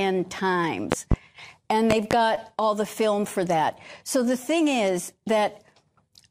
times. And they've got all the film for that. So the thing is that